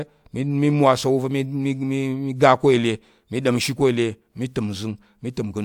mi mwo asa̱l- wu va̱ mi ga ko i le, mi ɗom shi ko i le mi təm nzəng, mi təm ka̱